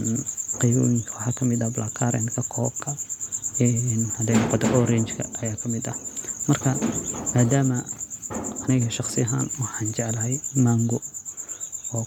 qeybaha waxa kamid ah black current, coke, orange aya kamid aha marka aniga shaqsi aahan waxa jeclahay mango o